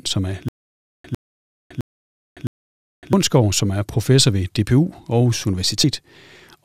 som er Bundsgaard, som er professor ved DPU Aarhus Universitet,